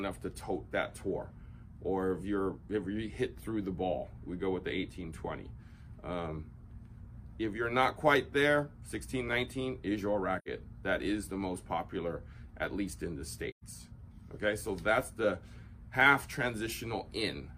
enough to tote that tour or if you're if you hit through the ball we go with the 1820 um, if you're not quite there 1619 is your racket that is the most popular at least in the states okay so that's the half transitional in